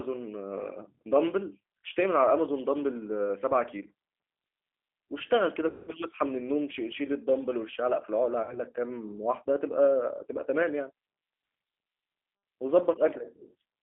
أمازون آه، دمبل اشتري من على أمازون دمبل آه، 7 كيلو واشتغل كده يوم اصحى من النوم شي- شيل الدمبل والشعلق في العقلة لك كام واحدة تبقى تبقى تمام يعني وظبط أكلك